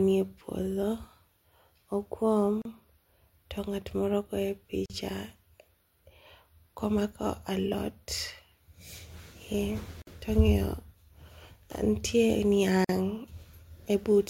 ni e puodho o gwom to ngat moro goye picha ka o mako alot to o ngiyo to ni tie niang e bute